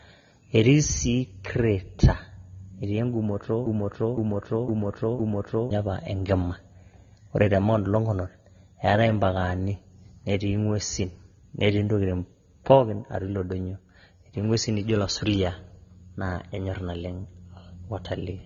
etii sii Crater, etii engumoto apa enkima, ore te Mount Longonot eatai mpakaani, netii ng'wesin netii ntokitin pookin atua ilo donyio, eti ng'wesin nijo lasuriaa naa enyorr naleng watalii.